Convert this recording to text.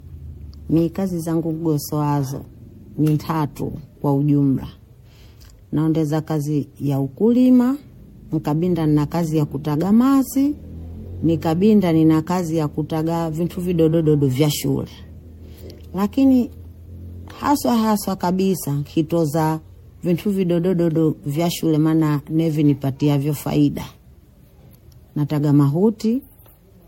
Ni kazi zangu kwezo azo, ni tatu kwa ugyumla. Naonde za kazi ya ukurima, nikabinda nina kazi ya kutaga mazi, nikabinda nina kazi ya kutaga vintuvi dododo du vya shule. Lakini haswa haswa kabisa hito za vintuvi dododo du vya shule mana nevi nipatia vyo faida. Nataga mahuti,